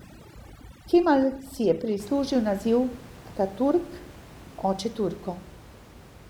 Kemal si je prislužil naziv Ataturk, oče Turkov.